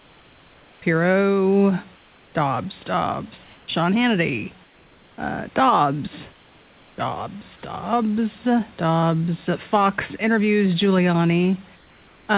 Pirro, Dobbs, Dobbs, Sean Hannity, uh, Dobbs, Dobbs, Dobbs, Dobbs. Fox interviews Giuliani.